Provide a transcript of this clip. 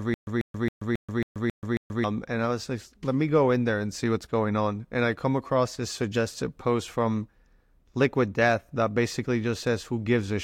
every Um, and I was like, let me go in there and see what's going on. And I come across this suggested post from Liquid Death that basically just says, who gives a